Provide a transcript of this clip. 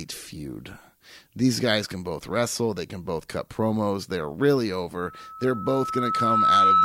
feud. These guys can both wrestle. They can both cut promos. They're really over. They're both going to come out of